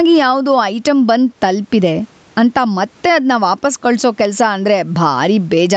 ಯಾವ್ದೋ ಐಟಮ್‌ ಬಂದ್ ತಲ್ಪಿದೆ ಅಂತ ಮತ್ತೆ ಅದ್ನ ವಾಪಾಸ್‌ ಕಳ್ಸೋ ಕೆಲ್ಸ ಅಂದ್ರೆ ಭಾರೀ